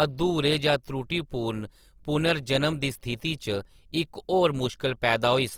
अधूरे जां त्रुटिपूर्ण पुनर्जनन दी स्थिति च इक होर मुश्कल पैदा होई